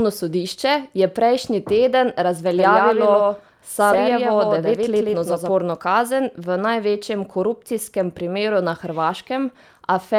sodišče je prejšnji teden razveljavilo Sanaderjevo devetletno zaporno kazen v največjem korupcijskem primeru na Hrvaškem,